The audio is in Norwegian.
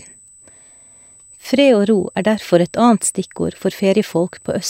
Fred og ro er derfor et annet stikkord for feriefolk på